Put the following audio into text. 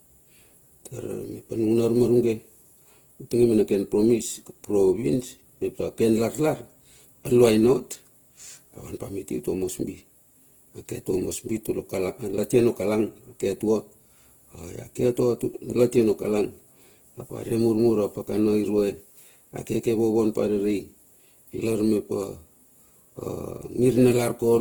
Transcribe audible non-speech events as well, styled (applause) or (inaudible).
mep nung armarunge uti nge ka mena ken (hesitation) province, mep a ken lar lar. Aluaina ot a van pa miti utua moresby. Ake atua moresby tulo kalang, a latia no kalang ake atua, latia no kalang ap a re murmur a pakana irue. Akeke vovon ap arere i lar mep angir nalar kova.